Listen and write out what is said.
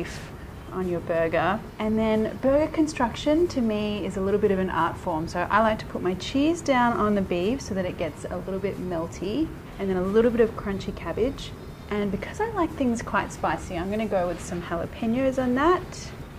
beef on your burger. And then burger construction to me is a little bit of an art form. So I like to put my cheese down on the beef so that it gets a little bit melty and then a little bit of crunchy cabbage. And because I like things quite spicy, I'm gonna go with some jalapenos on that.